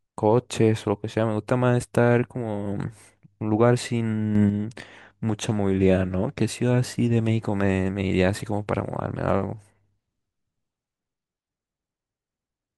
coches o lo que sea. Me gusta más estar como en un lugar sin Mucha movilidad, ¿no? ¿Qué ciudad así de México me, me iría así como para mudarme o algo?